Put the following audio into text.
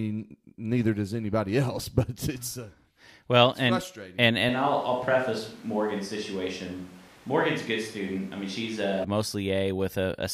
neither does anybody else. But it's uh, well, it's and and and I'll I'll preface Morgan's situation. Morgan's a good student. I mean, she's a uh, mostly A with a, a